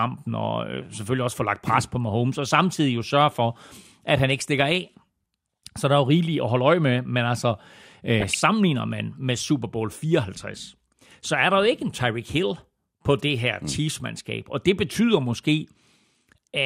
kampen, og øh, selvfølgelig også få lagt pres på Mahomes, og samtidig jo sørge for, at han ikke stikker af. Så der er jo rigeligt at holde øje med, men altså, øh, sammenligner man med Super Bowl 54, så er der jo ikke en Tyreek Hill på det her mm. Chiefs-mandskab, og det betyder måske, at